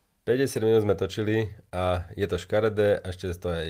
50 minút sme točili a je to škaredé, ešte to aj